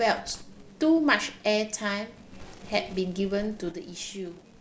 felt too much airtime had been given to the issue